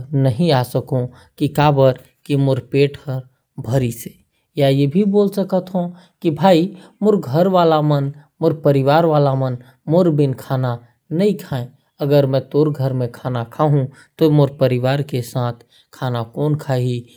नहीं है। और मोर परिवार वाला मन मोर बिना खाना नहीं खा थे तो मैं नि आ